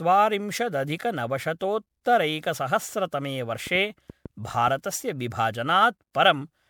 सप्तचत्वारिंशदधिकनवशतोत्तरैकसहस्रतमे वर्षे भारतस्य विभाजनात् परं,